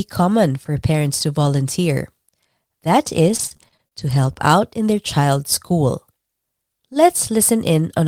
common for parents to volunteer. That is, to help out in their child's school. Let's listen in on